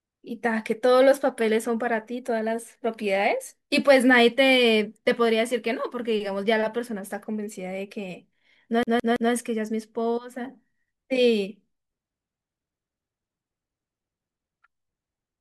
Y ta, que todos los papeles son para ti, todas las propiedades. Y pues nadie te, te podría decir que no, porque digamos ya la persona está convencida de que no es que ella es mi esposa. Sí,